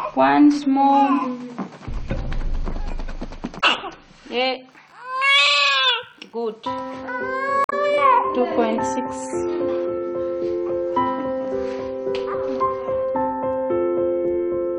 Once more. Yeah good 2.6